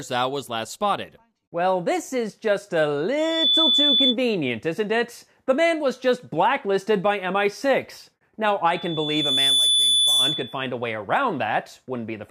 Zhao was last spotted. Well, this is just a little too convenient, isn't it? The man was just blacklisted by MI6. Now, I can believe a man like James Bond could find a way around that, wouldn't be the